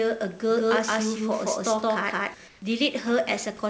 a girl ask you for a store card delete her as a